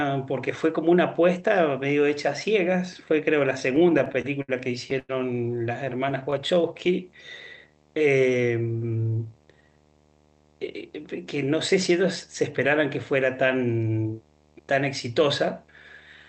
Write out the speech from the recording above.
porque fue como una apuesta medio hecha a ciegas, fue creo la segunda película que hicieron las hermanas Wachowski. Eh, eh, eh, que no sé si ellos se esperaban que fuera tan, tan exitosa.